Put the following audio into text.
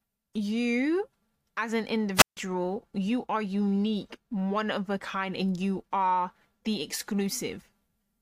you as an individual, you are unique, one of a kind, and you are the exclusive.